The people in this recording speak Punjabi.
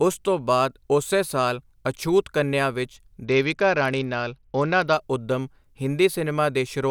ਉਸ ਤੋਂ ਬਾਅਦ ਉਸੇ ਸਾਲ ਅਛੂਤ ਕੰਨਿਆ ਵਿੱਚ ਦੇਵਿਕਾ ਰਾਣੀ ਨਾਲ ਉਨ੍ਹਾਂ ਦਾ ਉੱਦਮ ਹਿੰਦੀ ਸਿਨੇਮਾ ਦੇ